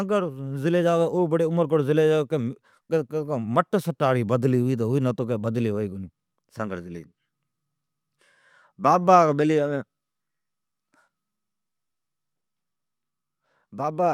سانگھڑ ضلعیم جائی، کی تہ مٹ سٹان ڑی بدلی ھوی۔ بابا بیلی ھمین، بابا